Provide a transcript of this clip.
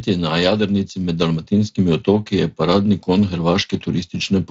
na jadrnici med dalmatinskimi otoki je paradni konj hrvaške turistične